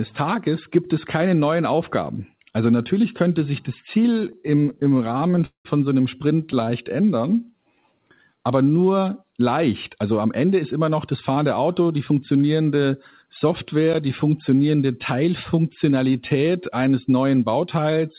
Tages gibt es keine neuen Aufgaben. Also natürlich könnte sich das Ziel im, im Rahmen von so einem Sprint leicht ändern aber nur leicht. Also am Ende ist immer noch das fahrende Auto, die funktionierende Software, die funktionierende Teilfunktionalität eines neuen Bauteils